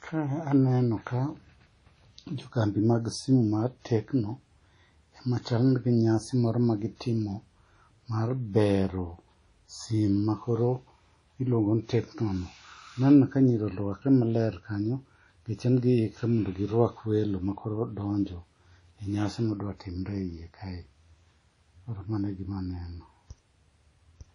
Kae aneno ka jokambi mag sime mar tecno machal ni gin gi nyasi moro magitimo mar bero sime makoro iluongo ni tecno no. Aneno ka nyiri oruakre maler kanyo manyiso ni giikre mondo giruak welo makoro donjo e nyasi